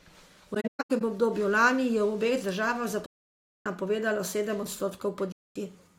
V enakem obdobju lani je v obeh državah napovedalo sedem odstotkov podjetij.